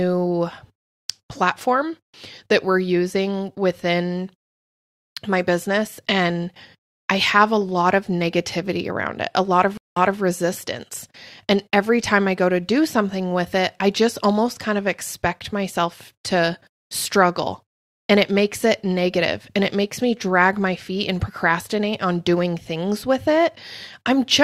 new platform that we're using within my business and I have a lot of negativity around it, a lot of resistance. And every time I go to do something with it, I just almost kind of expect myself to struggle. And it makes it negative and it makes me drag my feet and procrastinate on doing things with it. I'm